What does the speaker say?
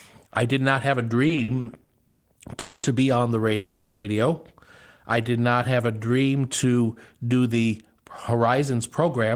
I did not have a dream to be on the radio. I did not have a dream to do the Horizons program,